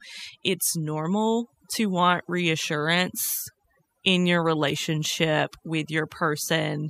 it's normal to want reassurance in your relationship with your person.